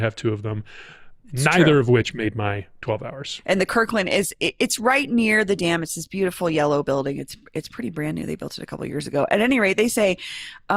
have two of them. It's neither true. of which made my 12 hours. And the Kirkland is it's right near the dam. It's this beautiful yellow building. It's it's pretty brand new. They built it a couple years ago. At any rate, they say,